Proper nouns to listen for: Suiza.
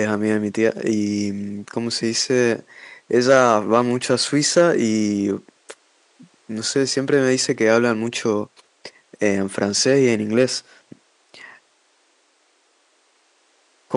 amiga de mi tía y mm, ¿cómo se dice? Ella va mucho a Suiza y no sé, siempre me dice que hablan mucho en francés y en inglés.